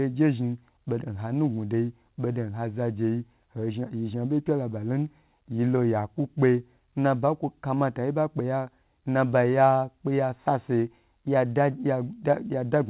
to je zhn bodo hanu gnudo yi bobo ha zajeyi yi zha boyi pya laba lona yi loya ku kpe nnabayi nkpe wo kamata nyi ba kpe ya yakpe ya sase yada yada yadaje